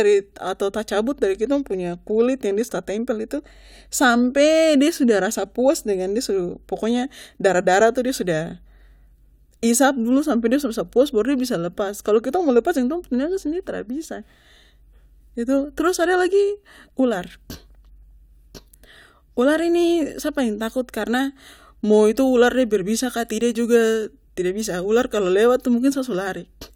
dari atau tacabut dari kita punya kulit ini yang de su tatempel itu sampe de su rasa puasa dengan de su pokoknya darah darah itu de su isap dulu de su rasa puas baru de bisa lepas kalo kitong mo lepas dengan kitong pu teanag sendiri tra bisa trus ada lagi ular ular ini sa paling takut karna mo ular itu de berbisa kah tidak juga tidak bisa ular kalo lewat kah mungkinsa su lari